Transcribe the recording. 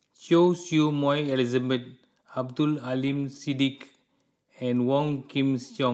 Choy Su Moi Elizabeth Abdul Aleem Siddique and Wong Kin Jong